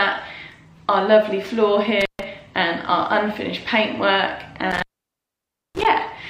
that, our lovely floor here, and our unfinished paintwork, and yeah,